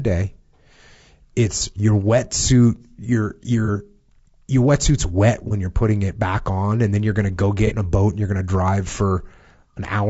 day it's your wetsuit, your your your wetsuit's wet when you're putting it back on, and then you're going to go get in a boat and you're going to drive for an hour